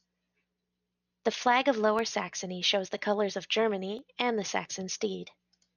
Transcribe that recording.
The flag of Lower Saxony shows the colors of Germany and the Saxon Steed.